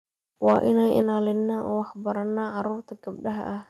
Waa inaan ilaalinaa oo wax baranaa caruurta gabdhaha ah.